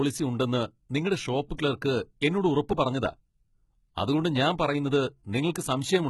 policy ഉണ്ടെന്ന് നിങ്ങടെ shop clerk എന്നോട് ഉറപ്പ് പറഞ്ഞതാ , അതുകൊണ്ട് ഞാൻ പറയുന്നത് നിങ്ങൾക്ക് സംശയമുണ്ടെങ്കിൽ,